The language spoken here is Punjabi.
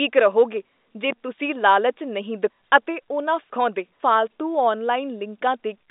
ਠੀਕ ਰਹੋਗੇ ਜੇ ਤੁਸੀਂ ਲਾਲਚ ਨਹੀਂ ਦਿਖਾਉਂਦੇ ਅਤੇ ਉਹਨਾਂ ਫਾਲਤੂ ਔਨਲਾਈਨ ਲਿੰਕਾਂ 'ਤੇ